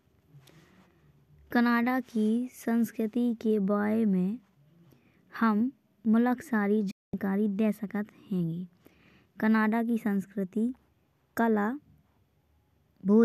कनाड़ा की संस्कृती के बारे में हम मुलाक सारी जानकारी दे सकत हैंगे। कनाड़ा की संस्कृती कला